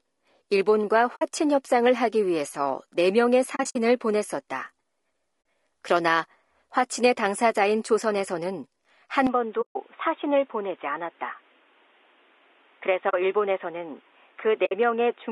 일본과 화친 협상을 하기 위해서 4명의 사신을 보냈었다. 그러나 화친의 당사자인 조선에서는 한 번도 사신을 보내지 않았다. 그래서 일본에서는 그 4명의